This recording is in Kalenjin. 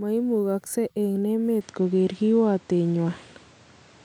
Moimukoksek eng emet koker kiwotwet nywan.